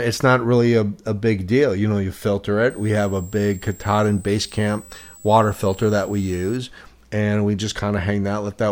it's not really a, a big deal. You know, you filter it. We have a big Katadyn Base Camp water filter that we use, and we just kind of hang that, let that